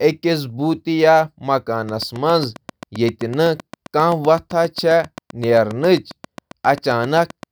أکِس پریتوادٕ مکانس منٛز پھٔسِتھ چھِو یتھ منٛز کانٛہہ وتھ چھنہٕ۔ اچانک